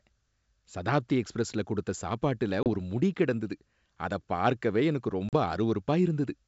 சதாப்தி எக்ஸ்பிரஸ்ல கொடுத்த சாப்பாட்டுல ஒரு முடி கிடந்தது, அத பார்க்கவே எனக்கு ரொம்ப அருவருப்பா இருந்தது